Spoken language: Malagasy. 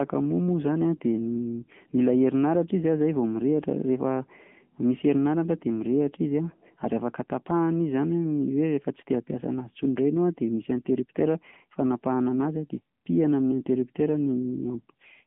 takamoa moa izany an dia mila herinaratra izy an izay vao mirehitra. misy herinaratra dia mirehitra izy an ary afaka tapahana izy izany rehefa tsy te hampiasa azy tsony indray enao an dia misy interrupteur fanapahana an'azy an dia pihina amin'ny interrupteur